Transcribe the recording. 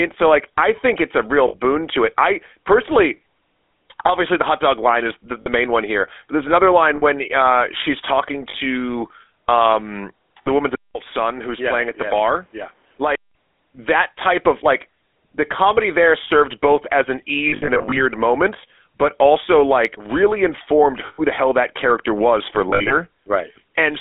mean. So like I think it's a real boon to it. I personally. Obviously, the hot dog line is the, the main one here, but there's another line when uh, she's talking to um, the woman's adult son who's yeah, playing at the yeah, bar. Yeah, like that type of like the comedy there served both as an ease and a weird moment, but also like really informed who the hell that character was for later. Right. And